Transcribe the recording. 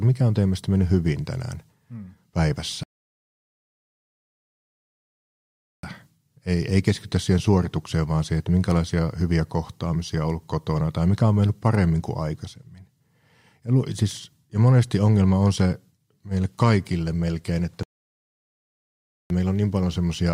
että mikä on teidän mielestä mennyt hyvin tänään hmm. päivässä ei, ei keskitytä siihen suoritukseen, vaan siihen, että minkälaisia hyviä kohtaamisia on ollut kotona tai mikä on mennyt paremmin kuin aikaisemmin. Ja, siis, ja monesti ongelma on se meille kaikille melkein, että meillä on niin paljon semmoisia